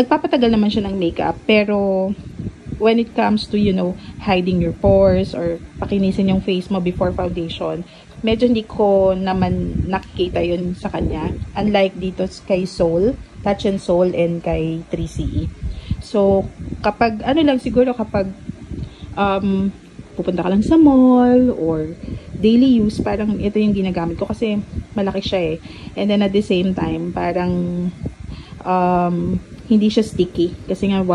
nagpapatagal naman siya ng makeup pero when it comes to, you know, hiding your pores or pakinisin yung face mo before foundation, medyo hindi ko naman nakikita yun sa kanya. Unlike dito kay Soul, Touch and Soul, and kay 3CE. E. So, kapag, ano lang siguro kapag um, pupunta ka lang sa mall or daily use, parang ito yung ginagamit ko kasi malaki siya eh. And then at the same time, parang um, hindi siya sticky kasi nga